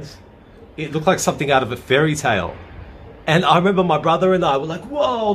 it looked like something out of a fairy tale. And I remember my brother and I were like, whoa,